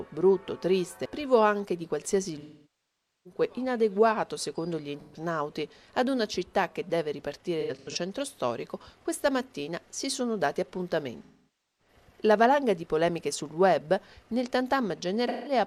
brutto, triste, privo anche di qualsiasi inadeguato secondo gli internauti ad una città che deve ripartire dal suo centro storico, questa mattina si sono dati appuntamento. La valanga di polemiche sul web nel tantam generale ha